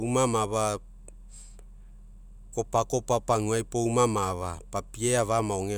uma amaafa kopakopa paguai puo uma amaafa papie afa amaoge